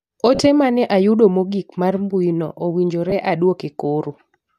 Ote mane ayudo mogik mar rmbui no owinjore aduoke koro.